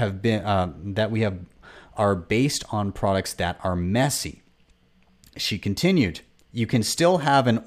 have been uh, that we have are based on products that are messy. She continued, "You can still have an